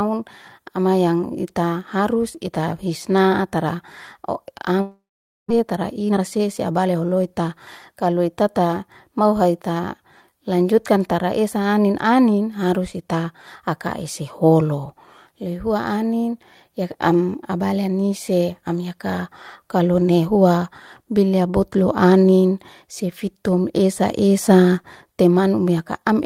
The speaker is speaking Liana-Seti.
Amaun ama yang ita harus ita hisna atara o amara se tara ina ra se se abale holoe ta. kaloe tata mau haita lanjutakan tara esa annin annin harus ita haka eso ho lo. lehua annin yef am abalia ni se amyaka kalo ne hua binle botlo annin sefitom esa esa temanu'm behaka'am